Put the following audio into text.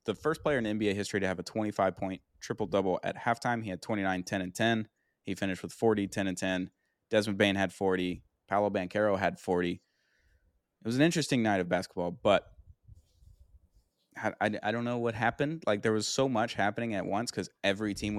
the first player in NBA history to have a 25 point triple double at halftime. He had 29, 10, and 10. He finished with 40, 10, and 10. Desmond Bane had 40. Paolo Banchero had 40. It was an interesting night of basketball, but I, I, I don't know what happened. Like there was so much happening at once because every team